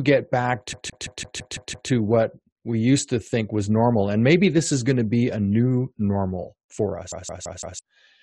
get back to what we used to think was normal, and maybe this is going to be a new normal for us.